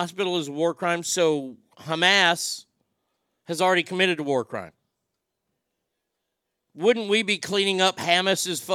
hospital is a war crime. So Hamas has already committed a war crime. Wouldn't we be cleaning up Hamas's